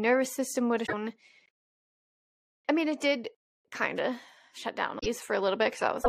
nervous system would have down. I mean, it did kind of shut down freeze for a little bit because I was